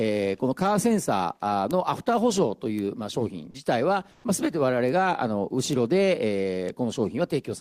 えー、このカーセンサーのアフター保証という、まあ、商品自体は、まあ、全て我々があの後ろで、えー、この商品は提供さ